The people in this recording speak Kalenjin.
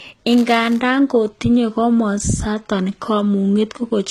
Ingandan kotinye komosaton kamuget